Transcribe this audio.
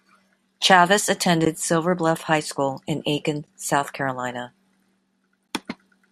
Chavous attended Silver Bluff High School in Aiken, South Carolina.